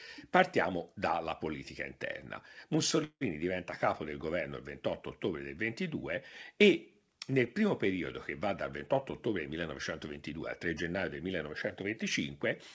partiamo dalla politica interna. Mussolini diventa capo del governo il 28 ottobre del 22 e nel primo periodo, che va dal 28 ottobre del 1922 al 3 gennaio del 1925,